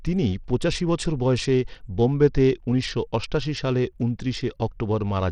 তিনি পঁচাশি বছর বয়সে বোম্বেতে উনিশশো অষ্টাশি সালের ঊনত্রিশে অক্টোবর মারা